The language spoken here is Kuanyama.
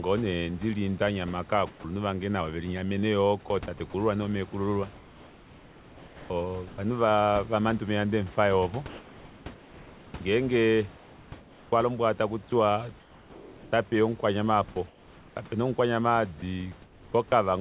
aalo ndelinyama kovakulunhu vange olo yoo nalo velinyamene tatekulululwa nomeekulululwa oo ovanhu vaa vamandume yandemufayo ovo ngeenge okwa lombwelwa takutiwa otapeya omukwanyama aapo kapena omukwanyama hadi kokavango